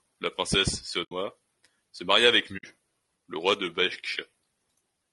la princesse Seonhwa se maria avec Mu, le roi de Baekje.